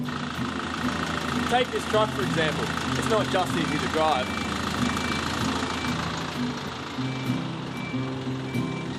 Take this truck for example, it's not just easy to drive,